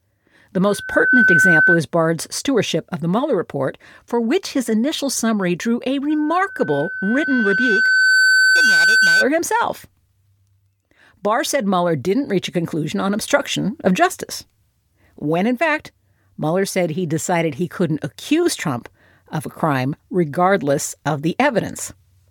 The most pertinent example is Barr's stewardship of the Mueller report, for which his initial summary drew a remarkable written rebuke from Robert Mueller himself. Barr said Mueller didn't reach a conclusion on obstruction of justice, when in fact, Mueller said he decided he couldn't accuse Trump of a crime regardless of the evidence.